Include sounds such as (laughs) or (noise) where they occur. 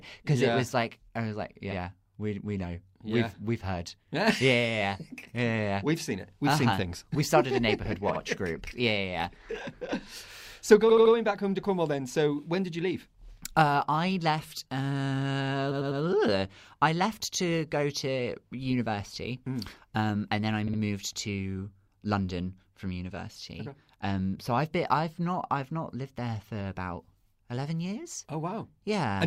because yeah. it was like I was like, yeah, we we know. Yeah. We've we've heard. (laughs) Yeah. Yeah. Yeah. yeah. We've seen it. We've uh-huh. seen things. We started a neighborhood watch (laughs) group. Yeah, yeah. So going back home to Cornwall then. So when did you leave? Uh, I left. Uh, I left to go to university, mm. um, and then I moved to London from university. Okay. Um, so I've been. I've not. I've not lived there for about eleven years. Oh wow! Yeah. And